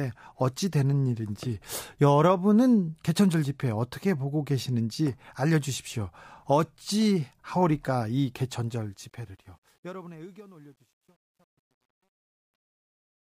어찌 되는 일인지 여러분은 개천절 집회 어떻게 보고 계시는지 알려주십시오. 어찌 하오리까 이 개천절 집회를요. 여러분의 의견 올려주십시오. 샵 9730 짧은 문자 50원